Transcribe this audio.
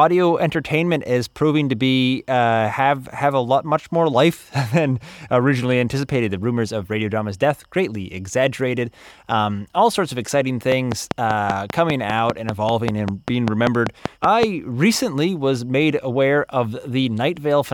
audio entertainment is proving to be uh, have have a lot much more life than originally anticipated. The rumors of radio drama's death greatly exaggerated. Um, all sorts of exciting things uh, coming out and evolving and being remembered. I recently was made aware of the Night Vale